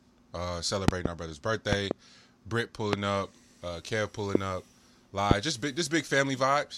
uh, celebrating our brother's birthday. Britt pulling up, uh, Kev pulling up, live. Just big, just big family vibes,